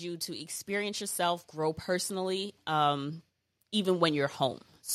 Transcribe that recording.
you to experience yourself, grow personally, um, even when you're home.